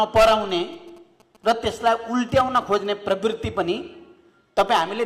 नपराउने र त्यसलाई उल्ट्याउन खोज्ने प्रवृत्ति पनि तपाईँ हामीले